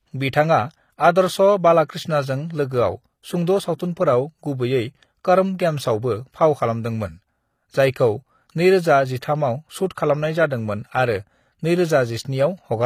"बिथाङा आदर्श बालाकृष्णजों लोगोआव सुंद' सावथुनफोराव, गुबैयै कर्म गेम्सआवबो फाव खालामदोंमोन, जायखौ 2013 आव शुट खालामनाय जादोंमोन आरो 2017 आव